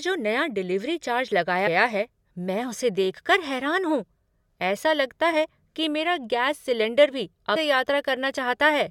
जो नया delivery charge लगाया गया है मैं उसे देख कर हैरान हूँ। ऐसा लगता है कि मेरा गैस सिलेंडर भी अब से यात्रा करना चाहता है!